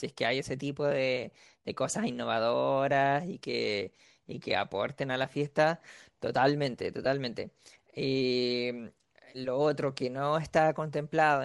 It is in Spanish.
es que hay ese tipo de, de cosas innovadoras y que, y que aporten a la fiesta, totalmente, totalmente. Em, lo otro que no está contemplado